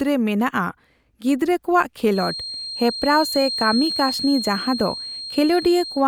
ᱢᱮᱱᱟᱜᱼᱟ ᱜᱤᱫᱽᱨᱟᱹ ᱠᱚᱣᱟᱜ ᱠᱷᱮᱞᱚᱸᱰ, ᱦᱮᱯᱨᱟᱣ ᱥᱮ ᱠᱟᱹᱢᱤᱠᱟᱹᱥᱱᱤ ᱡᱟᱦᱟᱸ ᱫᱚ ᱠᱷᱮᱞᱳᱰᱤᱭᱟᱹ ᱠᱚᱣᱟᱜ